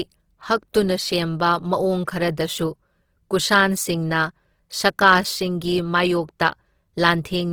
ꯍꯛꯇꯨꯅ ꯁꯦꯝꯕ ꯃꯑꯣꯡ ꯈꯔꯗꯁꯨ ꯀꯨꯁꯥꯟꯁꯤꯡꯅ ꯁꯥꯀꯥꯁꯤꯡꯒꯤ ꯃꯥꯌꯣꯛꯇ ꯂꯥꯟꯊꯦꯡꯅꯕ